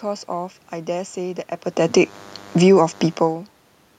because of I daresay the apathetic view of people